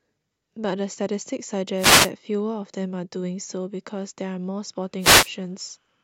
but the statistics suggest that fewer of them are doing so because there are more sporting options